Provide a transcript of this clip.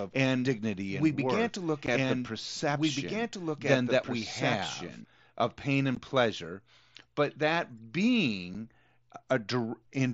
of dignity and worth. And we began to look at the perception then that we have of pain and pleasure, but that being a, in